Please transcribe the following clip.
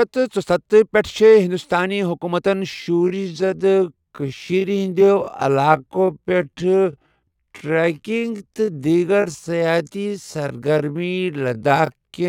شیتھ تہٕ ژُستَتھ پیٹھہٕ چھے٘ ، ہندوستانہِ حکومتن شوُرِش زدٕ کشیرِ ہندیو علاقو٘ پیٹھہٕ ٹریکِنگ تہٕ دیگر سیاحتی سرگرمی لداخ